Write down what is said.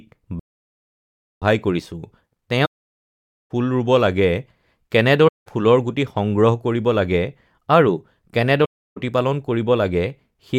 সহায় কৰিছোঁ, তেওঁক ফুল ৰুব লাগে, কেনেদৰে ফুলৰ গুটি সংগ্ৰহ কৰিব লাগে আৰু কেনেদৰে প্ৰতিপালন কৰিব লাগে